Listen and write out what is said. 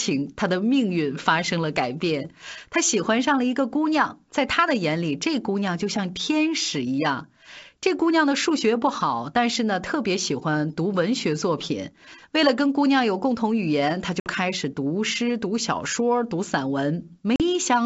情，他的命运发生了改变。他喜欢上了一个姑娘，在他的眼里，这姑娘就像天使一样。这姑娘的数学不好，但是呢，特别喜欢读文学作品。为了跟姑娘有共同语言，他就开始读诗、读小说、读散文。没想